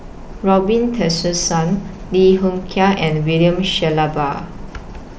Robin Tessensohn Lim Hng Kiang and William Shellabear